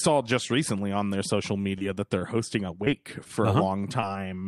saw just recently on their social media that they're hosting a wake for uh-huh. a long time